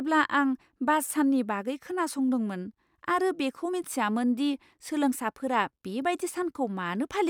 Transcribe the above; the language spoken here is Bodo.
जेब्ला आं बास साननि बागै खोनासंदोंमोन आरो बेखौ मिथियामोन दि सोलोंसाफोरा बेबायदि सानखौ मानो